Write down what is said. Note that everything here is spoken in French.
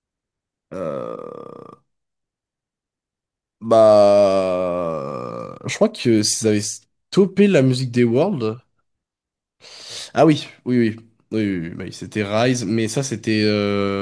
Euh, Bah, je crois que s'ils avaient stoppé la musique des Worlds. Ah oui, oui, oui, oui, oui, oui, bah oui, c'était Rise, mais ça c'était, euh,